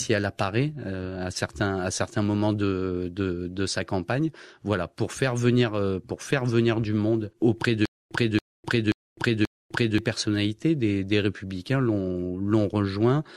si elle apparaît euh, à certains à certains moments de, de, sa campagne. Voilà, pour faire venir euh, pour faire venir du monde auprès de personnalités des, des républicains l'ont l'ont rejoint